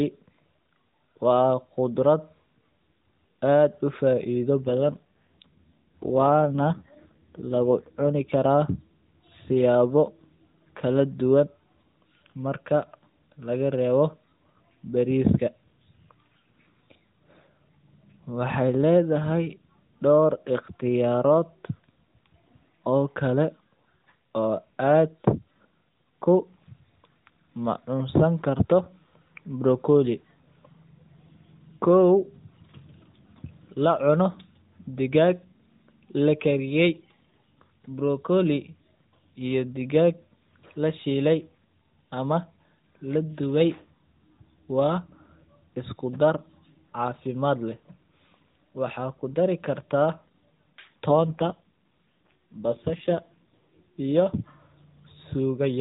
waa qudrad aad ufaaidho badhan waana lagucuni karaa siyaabo kaladuwan marka lagareebo bariiska. Waxey leedhahy door iqtiyaarood oo kale oo aad kumacunsan karto brokolli. Kow lacuno digaaga lakariyey brokolli iyo digaaga ladhiiley ama laduwey waa iskudar caafimad leh. Waxaa kudari kartaa toonta, basasha iyo suuga